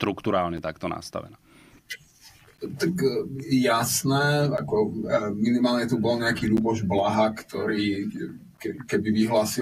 štruktúrálne takto nastavená. Tak e, jasné, ako e, minimálne tu bol nejaký Ľuboš Blaha, ktorý keby vyhlásili